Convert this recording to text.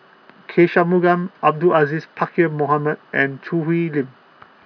K Shanmugam Abdul Aziz Pakkeer Mohamed and Choo Hwee Lim